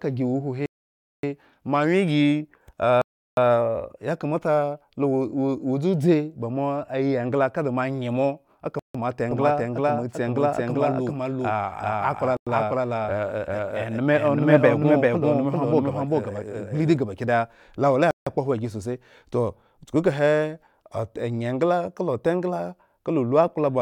kagi ewo uhuhi moawyengi yakamata lo wo wo dzudzi bamo ayi engla ka da moanye mo ekamo atengla. eka mo atsi engla aka mo alu akplala eneme oneme ba engŋo ka onumo hwo mbo gaba gbridigaba kidaya lo awo ala ya kpohwo agi sose, toh chuku kahe onye engla, kala ota engla, kaka lu akpla